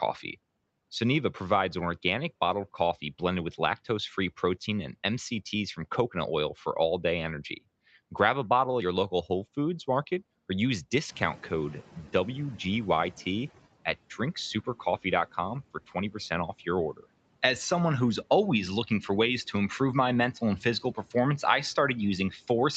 Coffee. Soniva provides an organic bottled coffee blended with lactose free protein and MCTs from coconut oil for all day energy. Grab a bottle at your local Whole Foods market or use discount code WGYT at drinksupercoffee.com for 20% off your order. As someone who's always looking for ways to improve my mental and physical performance, I started using Four